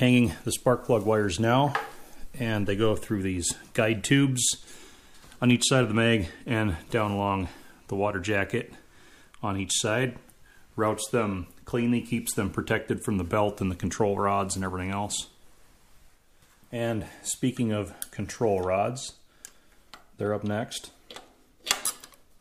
hanging the spark plug wires now, and they go through these guide tubes on each side of the mag and down along the water jacket on each side. Routes them cleanly, keeps them protected from the belt and the control rods and everything else. And speaking of control rods, they're up next.